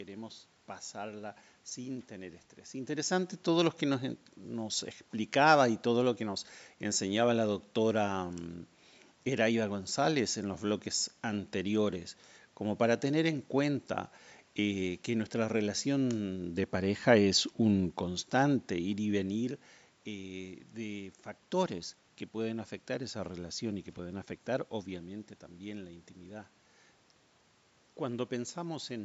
queremos pasarla sin tener estrés. Interesante todo lo que nos, explicaba y todo lo que nos enseñaba la doctora mm, Eraida González en los bloques anteriores, como para tener en cuenta eh, que nuestra relación de pareja es un constante ir y venir eh, de factores que pueden afectar esa relación y que pueden afectar obviamente también la intimidad. Cuando pensamos en